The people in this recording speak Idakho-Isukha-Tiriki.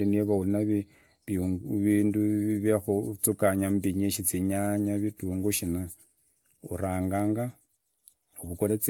nivaa uri na vindu vinyishi vya kutsuganya zinyanya vitunguru shina